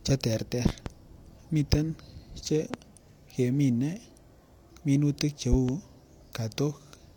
cheterter, miten che kemine minutik cheuu kotok